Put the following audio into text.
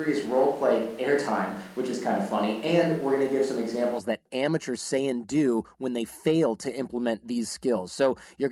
role play airtime, which is kind of funny, and we're going to give some examples that amateurs say and do when they fail to implement these skills. So you're